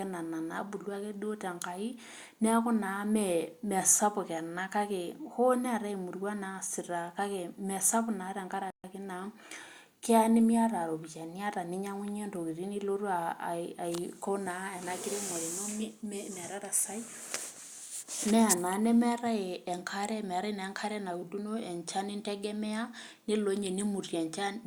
nena nabulu ake duo tenkai, neeku naa meesapuk ena, kake, ho neetae imurua naasita kake mesapuk na tenkaraki naa, kea nimiata ropiyaiani ninyang'unye intokiting nilotu ah aiko naa ena kiremore ino metarasai, neya naa nemeetae enkare, meetae naa enkare nauduno, enchan integemea, nelo inye nimutie enchan